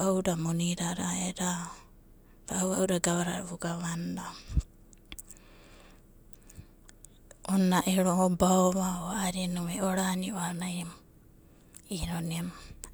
va'auda monidada a'ada a'a eda va'au va'auda gavadada vogava. Ona ero obaova a'adina o v e'orani'o a'ani i'inana ona emuna